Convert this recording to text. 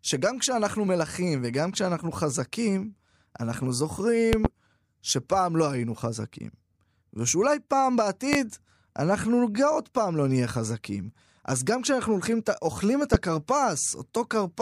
שגם כשאנחנו מלחים וגם כשאנחנו חזקים, אנחנו זוכרים שפעם לא היינו חזקים. ושאולי פעם בעתיד אנחנו גם עוד פעם לא נהיה חזקים. אז גם כשאנחנו הולכים, אוכלים את הכרפס, אותו כרפס